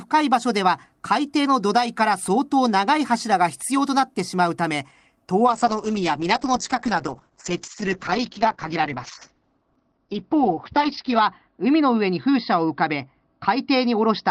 深い場所では海底の土台から相当長い柱が必要となってしまうため、遠浅の海や港の近くなど設置する海域が限られます。一方、浮体式は海の上に風車を浮かべ、海底に下ろし